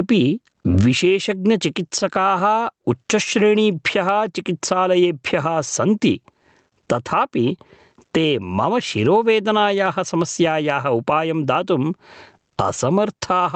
विशेषज्ञचिकित्सकाः उच्चश्रेणीभ्यः चिकित्सालयेभ्यः सन्ति तथापि ते मम शिरोवेदनायाः समस्यायाः उपायं दातुम् असमर्थाः